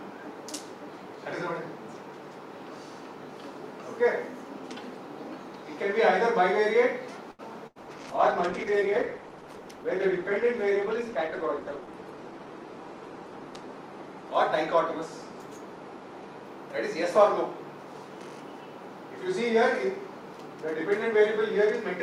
that is not it. Okay. It can be either bivariate or multivariate where the dependent variable is categorical or dichotomous. That is yes or no. If you see here, the dependent variable here is